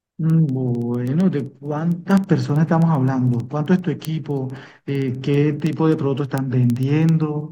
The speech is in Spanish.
Mm, Bueno, ¿de cuántas personas estamos hablando? ¿Cuánto es tu equipo? Eh, ¿qué tipo de producto están vendiendo?